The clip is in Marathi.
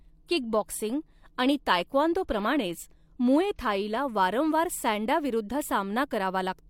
किकबॉक्सिंग आणि ताएक्वॉनदोप्रमाणेच मुए थाईला वारंवार सँडा विरुद्ध सामना करावा लागतो.